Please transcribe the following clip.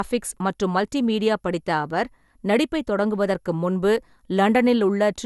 graphics மற்றும் multimedia படித்த அவர், நடிப்பைத் தொடங்குவதற்கு முன்பு லண்டனில் உள்ள